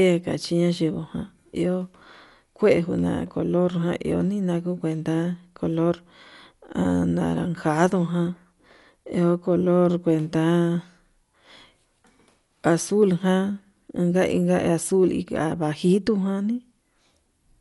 naxhiuña chinguu iho kuejan uun color na'a iho ninagu ku kuenta, color anaranjando ján ehu color cuenta azul jan unka inka azul ir akajitu njani.